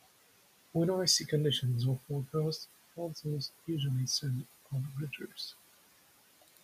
When icy conditions are forecast, councils usually send out gritters.